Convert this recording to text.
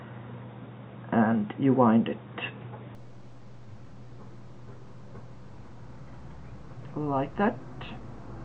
And you wind it like that.